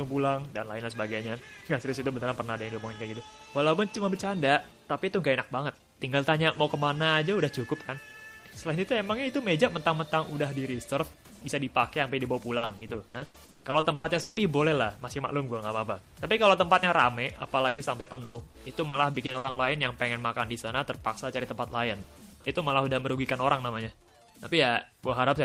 langsung pulang, dan lain lain sebagainya. Nggak serius itu beneran pernah ada yang diomongin kayak gitu. Walaupun cuma bercanda, tapi itu gak enak banget. Tinggal tanya mau kemana aja udah cukup kan. Selain itu emangnya itu meja mentang-mentang udah di reserve bisa dipakai sampai dibawa pulang gitu. Huh? Kalau tempatnya sepi boleh lah, masih maklum gue nggak apa-apa. Tapi kalau tempatnya rame, apalagi sampai penuh, itu malah bikin orang lain yang pengen makan di sana terpaksa cari tempat lain. Itu malah udah merugikan orang namanya. Tapi ya, gue harap saya